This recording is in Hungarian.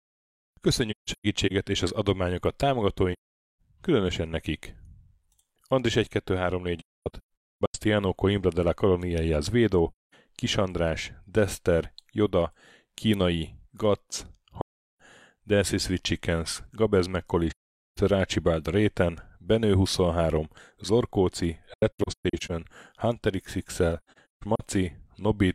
Köszönjük a segítséget és az adományokat támogatóinknak, különösen nekik. Andris 1 2 3 4 5 6 Bastiano Coimbra de la Colonia Védó, Kis András, Dester, Joda, Kínai, Gatz, Dancy with Chickens, Gabez Mekkolis, Sir Archibald Réten, Benő 23, Zorkóci, Retro Station, Hunter XXL, Smaci, Nobit,